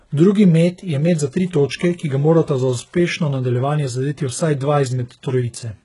Drugi met je met za tri točke, ki ga morata za uspešno nadaljevanje zadeti vsaj dva izmed trojice.